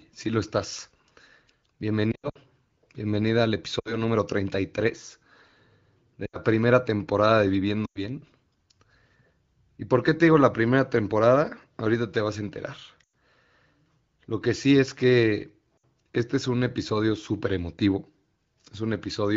sí lo estás. Bienvenido, bienvenida al episodio número 33 de la primera temporada de Viviendo Bien. ¿Y por qué te digo la primera temporada? Ahorita te vas a enterar. Lo que sí es que este es un episodio súper emotivo. Es un episodio